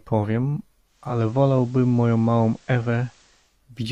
powiem, ale wolałbym, moją małą Ewę widzieć